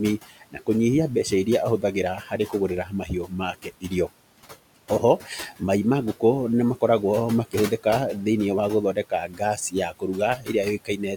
na kũnyihia mbeca irĩa ahũthagĩra harĩ kũgũrĩra mahiũ make irio. Oho, mai ma ngũkũ nĩ makoragwo makĩhũthĩka thĩiniĩ wa gũthondeka ngaci ya kũruga ĩrĩa yũĩkaine